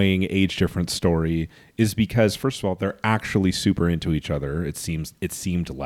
age difference story is because first of all, they're actually super into each other. It seems it seemed